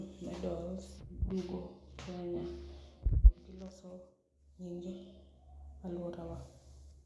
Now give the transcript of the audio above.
medals giduogo Kenya to giloso alworawa.